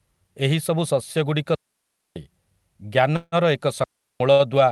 ଏହି ସବୁ ଶସ୍ୟଗୁଡ଼ିକ ଜ୍ଞାନର ଏକ ମୂଳଦୁଆ